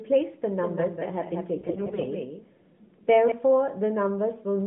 replace the numbers that have been taken away therefore the numbers will